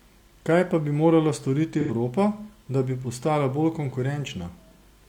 Kaj pa bi morala storiti Evropa, da bi postala bolj konkurenčna?